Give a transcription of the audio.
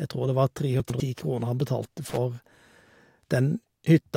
Jeg tror det var tre hundre og ti kroner han betalte for den hytta.